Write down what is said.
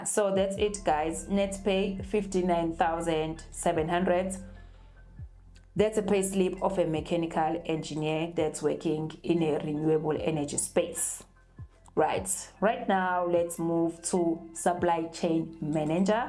so that's it guys net pay 59700 that's a pay slip of a mechanical engineer that's working in a renewable energy space right right now let's move to supply chain manager